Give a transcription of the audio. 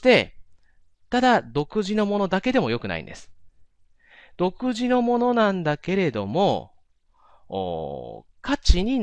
て、ただ独自のものだけでも良くないんです。独自のものなんだけれども、価値に